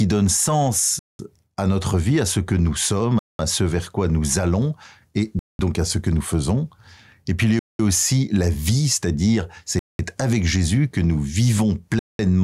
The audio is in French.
qui donne sens à notre vie, à ce que nous sommes, à ce vers quoi nous allons, et donc à ce que nous faisons. Et puis il est aussi la vie, c'est-à-dire c'est avec Jésus que nous vivons pleinement